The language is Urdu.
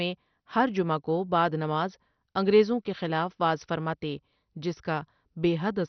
میں ہر جمعہ کو بعد نماز انگریزوں کے خلاف وعظ فرماتے جس کا بے حد